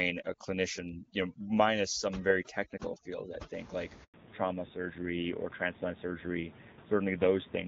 a clinician, you know, minus some very technical fields, I think, like trauma surgery or transplant surgery. Certainly, those things